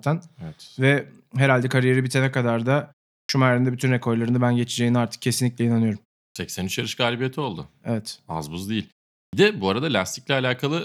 Evet. Ve herhalde kariyeri bitene kadar da Schumacher'in de bütün rekorlarını ben geçeceğine artık kesinlikle inanıyorum. 83 yarış galibiyeti oldu. Evet. Az buz değil. Bir de bu arada lastikle alakalı